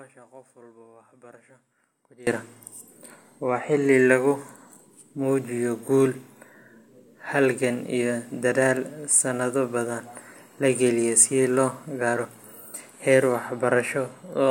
nolosha qof walba waxbarasho ku jira. Waa xilli lagu muujiyo guul, halgan iyo dadaal sannado badan la galiyay si loo gaaro heer waxbarasho